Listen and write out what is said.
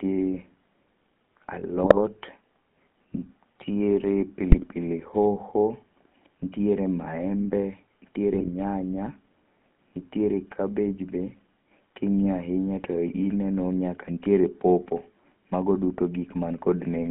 gi alot, ntiere pilipili hoho, ntiere maembe, ntiere nyanya, nitiere cabbage be. Kingiyo ahinya tineno nyaka nitiere pawpaw. Mago duto gik mantiere kod nengo